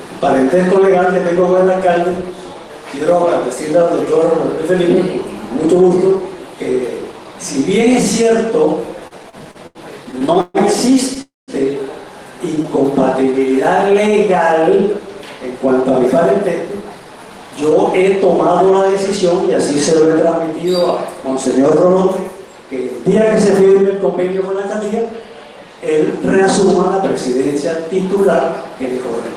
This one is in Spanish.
para el legal que tengo con el alcalde, quiero decirle al doctor Luis Felipe, con mucho gusto, que si bien es cierto, no existe incompatibilidad legal en cuanto a mi parentesco yo he tomado la decisión, y así se lo he transmitido a señor Rolón, que el día que se firme el convenio con la alcaldía, él reasuma la presidencia titular que le corresponde